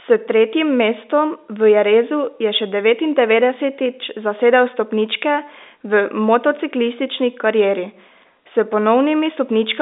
S tretjim mestom v Jerezu je še devetindevetdesetič zasedel stopničke v motociklistični karieri, s ponovnimi stopničkami